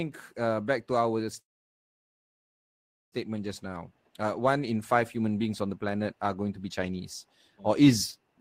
think uh, back to our statement just now. uh, one in five human beings on the planet are going to be Chinese or mm. is